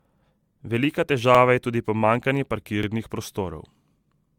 Velika težava je tudi pomanjkanje parkirnih prostorov.